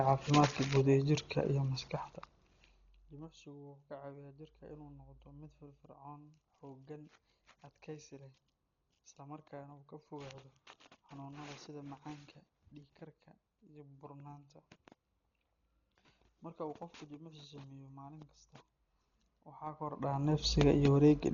caafimaadka guud ee jirka iyo maskaxda. Jimicsigu wuxuu ka caawiyaa jirka inuu noqdo mid firfircoon, xooggan, adkaysi leh, islamarkaana uu ka fogaado xanuunada sida macaanka, dhiig karka iyo buurnaanta. Marka uu qofku jimicsi sameeyo maalin kasta, waxaa kordha neefsiga iyo wareegga